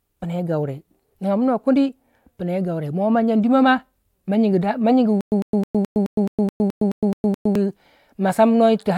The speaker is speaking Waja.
pina yi gaure nigaminu wei kundi pina yi gaure mo jyan dimai ma majyigu da majyugu tu masamuwai tu